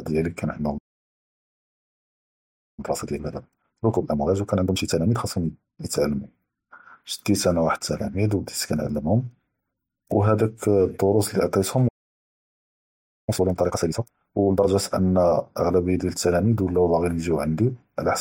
דיאלי כאן ענדהום קלסה דיאל האד רכוב אלאמ’וג’ ו כאן ענדהום שי תלאמי’ז ח’אסהום יתעלמו, שדית אני וחד אלתלאמי’ז ו בדית כנעל’מהום, ו האד אלד’רוס לי עטיתהום ווסלו ליהום ב ת’וריקה סלסה ו לדר’ג’ה אנא אג’ביה דיאל אלתלאמי’ז ולאו באג’ין יג’יו ענדי עלא